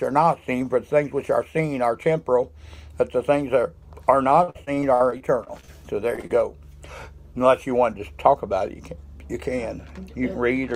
are not seen, for the things which are seen are temporal, but the things that are not seen are eternal. So there you go. Unless you want to just talk about it, you can. You can. You can read